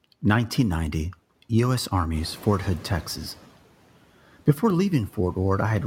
1990, U.S. Army's Fort Hood, Texas. Before leaving Fort Ord, I had